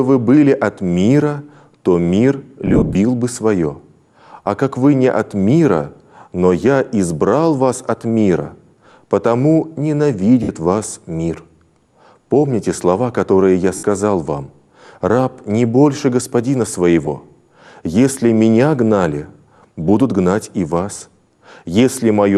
вы были от мира, то мир любил бы свое. А как вы не от мира, но я избрал вас от мира, потому ненавидит вас мир. Помните слова, которые я сказал вам. Раб не больше господина своего. Если меня гнали, будут гнать и вас – если мое